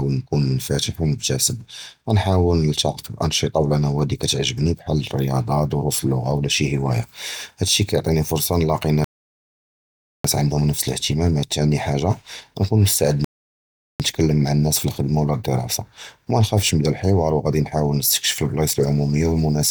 נִקּוּן מְנְפַתְחּ וּמְבְּתַסֵּם, גַאנְחַאוּל נִלְתַחְק בְּאַנְשִיטַאת אוּ נוּדִיִּים קִתְעַגְּבּוּנִי כְּחַל אִל-רְיַاضة, דְרוּס אִל-לּוּגָה וְלָא שִי חֻוָּאיה, הַדִּי שִי קִיְעַטִי פְּרְסָה נִלְקַא נַאס עַנְדְהוּם נַפְס אִל-אִהְתִמַאמַּאת, תַּאנִי חַאגָה גַאנְקוּן מֻסְתַעֵד נִתְכַּלְם עַלַהָא נַאס פִי אִל-חְדֶּמָּה וְלָא אִל-דְּרוּסָה, וְמַתְחַאווּש נִבְדָּא אִל-חִיוּאר וְגַאנְחַאוּל נִסְתַכְּשְּפּ אִל-בְּלַאֵיס אַל-עֻמּוּמִיָּה וְאִל-מֻנַאסָּבַּאת